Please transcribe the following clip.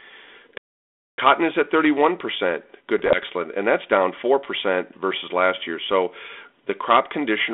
Cotton is at 31% good to excellent, and that's down 4% versus last year. So, the crop condition